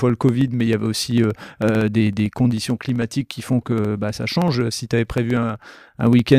fois le Covid, mais il y avait aussi euh, des, des, conditions climatiques qui font que bah, ça change. Si tu avais prévu un, un week-end